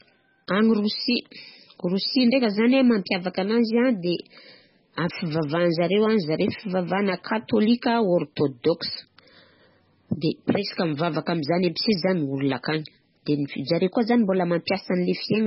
Agny Rosia, Rosia ndraika zany an, mampiavaka ananzy an de amin'ny fivavahanzareo an zareo fivavahana Katôlika Orthodoxe. De presque mivavaka aminzany aby se zany ôl akagny. De ny fij- zareo koà zany mbôl mampiasa an'le fiaignana